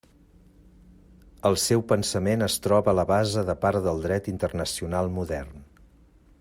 El seu pensament es troba a la base de part del dret internacional modern.